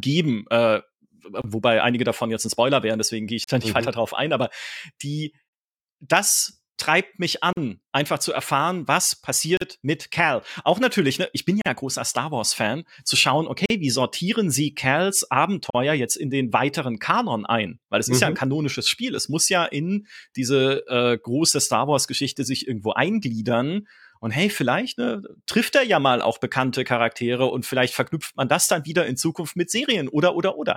umgeben, äh, wobei einige davon jetzt ein Spoiler wären, deswegen gehe ich da nicht mhm. weiter drauf ein, aber die das treibt mich an, einfach zu erfahren, was passiert mit Cal. Auch natürlich, ne, ich bin ja großer Star Wars-Fan, zu schauen, okay, wie sortieren sie Cals Abenteuer jetzt in den weiteren Kanon ein? Weil es mhm. ist ja ein mhm. kanonisches Spiel. Es muss ja in diese äh, große Star Wars-Geschichte sich irgendwo eingliedern. Und hey, vielleicht ne, trifft er ja mal auch bekannte Charaktere und vielleicht verknüpft man das dann wieder in Zukunft mit Serien oder oder oder.